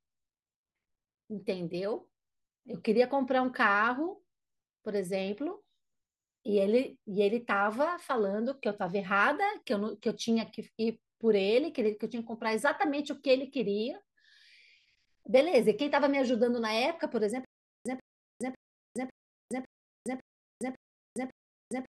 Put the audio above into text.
entendeu? Eu queria comprar um carro, por exemplo, E ele e ele estava falando que eu estava errada, que eu, não- que eu tinha que ir por ele, que, ele- que eu tinha que comprar exatamente o que ele queria. Beleza, e quem estava me ajudando na época, por exemplo,